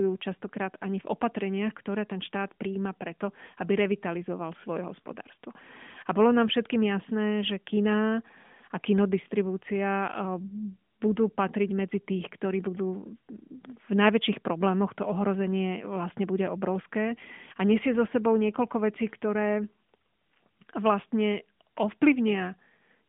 častokrát ani v opatreniach, ktoré ten štát príjima preto, aby revitalizoval svoje hospodárstvo. A bolo nám všetkým jasné, že kina a kinodistribúcia e, budú patriť medzi tých, ktorí budú v najväčších problémoch, to ohrozenie vlastne bude obrovské a nesie so sebou niekoľko vecí, ktoré vlastne ovplyvnia